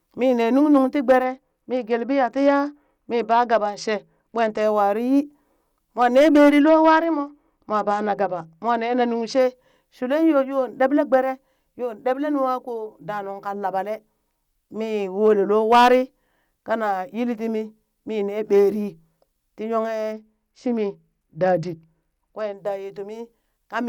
mii nee nung nuŋ ti gbere mi gelee ɓiya tii yaa, mi baa gaban shee ɓwen tee wari yii mwa nee ɓerii loh wari moo, moo bana gaba moo neena nungshee shuleng yo yon ɗeble gbere, yoo ɗeɓle nungha koo daa nunkan laɓalee, mii wolee loo wari kana yili dimi, mi nee ɓerii tii yonghe shimii daa dit kwee daye tumii kamin